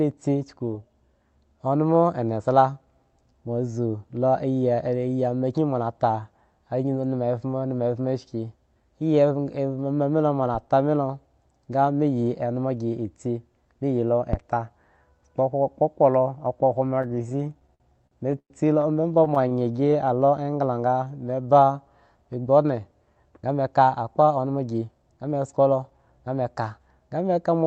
si kule elma nasala mo ta mo yen ave si mi ta mi lo ge mi yi elma gi ya si mi lata mi lo ge ari yi ema gi ya si mi la ta kpo lo a kpo hko gi shi ambo yen gi aengla mi kpwo onden ga mi kka akpa dama gi mi sko lo ga mu ka